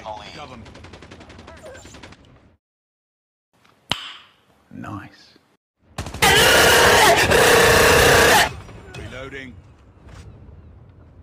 Cover me. Nice. Reloading.